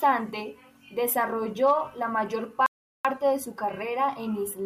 obstante, desarrolló la mayor parte de su carrera en